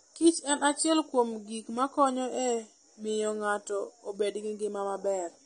kich en achiel kuom gik makonyo e miyo ng'ato obed gi ngima maber.